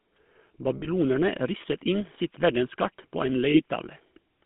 Babylonerne risset inn sitt verdenskart på en leirtavle.